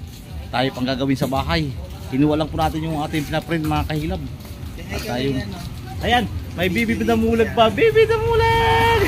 tayo pang gagawin sa bahay hinuwalang po natin yung ating pinaprint mga kahilab at tayong ayan may bibi damulag pa bibi damulag